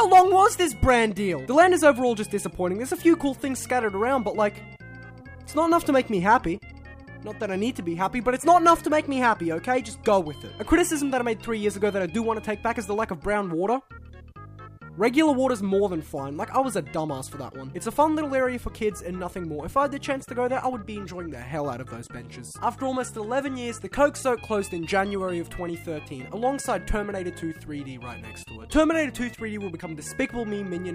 long was this brand deal? The land is overall just disappointing. There's a few cool things scattered around, but like, it's not enough to make me happy. Not that I need to be happy, but it's not enough to make me happy, okay? Just go with it. A criticism that I made three years ago that I do want to take back is the lack of brown water. Regular water's more than fine. Like, I was a dumbass for that one. It's a fun little area for kids and nothing more. If I had the chance to go there, I would be enjoying the hell out of those benches. After almost 11 years, the Coke Soak closed in January of 2013, alongside Terminator 2 3D right next to it. Terminator 2 3D will become Despicable Me Minion